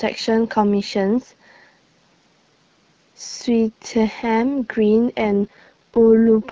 Protection Commissions Swettenham Green and Ulu